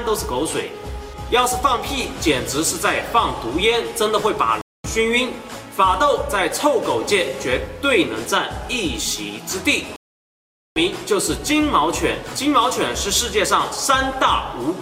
都是狗水。要是放屁，简直是在放毒烟，真的会把熏晕。法斗在臭狗界绝对能占一席之地。名就是金毛犬。金毛犬是世界上三大无